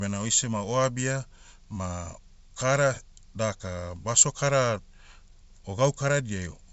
bena oisema oabia, ma, kara, daka, baso kara, o gaukaradiai,